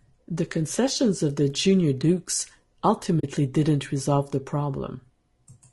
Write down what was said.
The concessions of the Junior Dukes ultimately didn't resolve the problem.